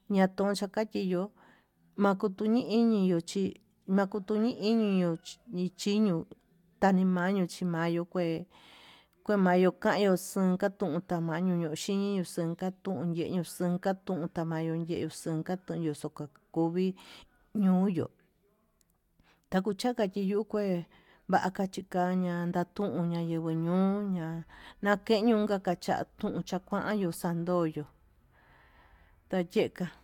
natonchia kachi yo'ó maku tuu iñi yuu chi, maku tuu iñiyo nichiño tañimayu chimayu kué kue mayuu kayu xunkatun tamayo ñuu xhiniyo tunka tuyeka xhiño tunka mayuu ye xunka tun, yoxuka kuvii ñoyuu takuchaka chiyuu kué vaka chikañan natuña yinguo ñuña ñayeyu kakacha yakun chakua yuu xandoyo tacheka.